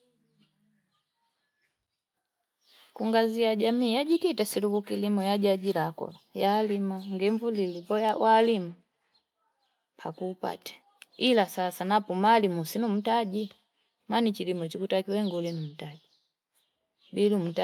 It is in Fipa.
kungazi ya jamii yajikita sikukilimo yaja ajira hakuna yaalima nimvulile kwahiyo yalima paka upate ila sasa napo malimu sina mtaji mani chilimo chikulitakiwe ngole ni mtaji, lilu mtaji